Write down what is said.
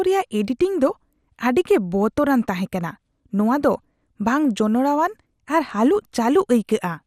ᱨᱮᱭᱟᱜ ᱮᱰᱤᱴᱤᱝ ᱫᱚ ᱟᱹᱰᱤᱜᱮ ᱵᱚᱛᱚᱨᱟᱱ ᱛᱟᱦᱮᱸ ᱠᱟᱱᱟ ᱾ ᱱᱚᱶᱟ ᱫᱚ ᱵᱟᱝ ᱡᱚᱱᱚᱲᱟᱣᱟᱱ ᱟᱨ ᱦᱟᱹᱞᱩᱜᱼᱪᱟᱹᱞᱩᱜ ᱟᱹᱭᱠᱟᱹᱜᱼᱟ ᱾